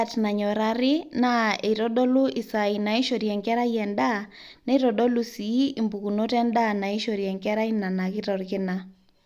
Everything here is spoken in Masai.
nanyorrari naa eitodolu isaai naaishori enkerai endaa neitodolu sii impukunot endaa naaishori enkerai nanakita orkina